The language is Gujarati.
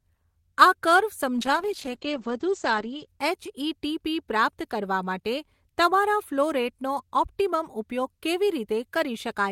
આ કર્વ સમજાવે છે કે વધુ સારી એચઈટીપી પ્રાપ્ત કરવા માટે તમારા ફ્લો રેટનો ઓપ્ટીમમ ઉપયોગ કેવી રીતે કરી શકાય